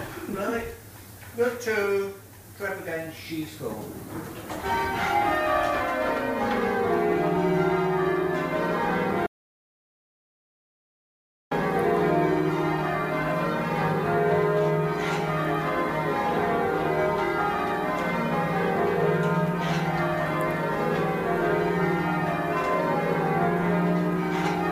it. right, got to Trevor again, she's gone.